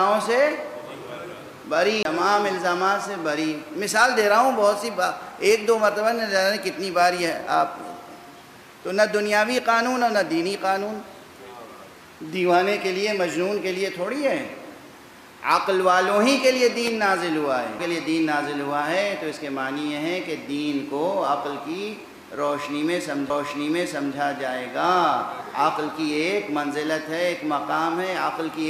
سے بری تمام الزامات سے بری مثال دے رہا ہوں بہت سی ایک دو مرتبہ نے کتنی بار یہ آپ تو نہ دنیاوی قانون اور نہ دینی قانون دیوانے کے لیے مجنون کے لیے تھوڑی ہے عقل والوں ہی کے لیے دین نازل ہوا ہے کے لیے دین نازل ہوا ہے تو اس کے معنی یہ ہے کہ دین کو عقل کی روشنی میں سمجھا جائے گا عقل کی ایک منزلت ہے ایک مقام ہے عقل کی